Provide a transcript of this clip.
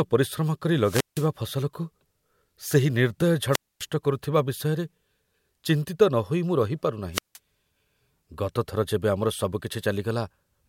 ପରିଶ୍ରମ କରି ଫସଲକୁ ସେହି ନିର୍ଦ୍ଦୟ ଝଡ଼ ନଷ୍ଟ କରୁଥିବା ବିଷୟରେ ଚିନ୍ତିତ ନହୋଇ ମୁଁ ରହିପାରୁନାହିଁ। ଗତ ଥର ଯେବେ ଆମର ସବୁକିଛି ଚାଲିଗଲା,